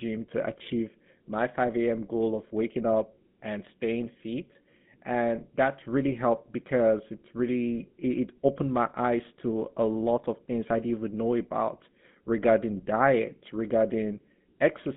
gym to achieve my 5 a.m. goal of waking up and staying fit. And that really helped because it really it opened my eyes to a lot of things I didn't even know about regarding diet, regarding